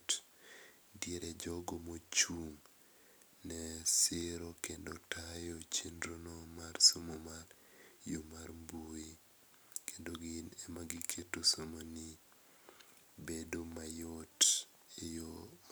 nitiere jogo mochung' ne siro kendo tayo somo mar yo mar mbui kendo gin ema giketo somoni obedo mayot eyo